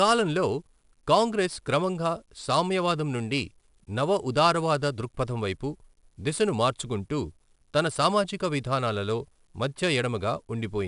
కాలంలో కాంగ్రెస్ క్రమంగా సామ్యవాదం నుండి నవఉదారవాద దృక్పథం వైపు దిశను మార్చుకుంటూ, తన సామాజిక విధానాలలో మధ్య ఎడమగా ఉండిపోయింది.